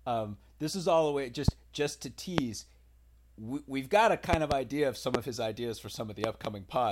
Um, this is all the way just just to tease. We, have got a kind of idea of some of his ideas for some of the upcoming pods.